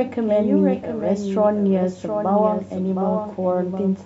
can you recommend me a restaurant near Sembawang Animal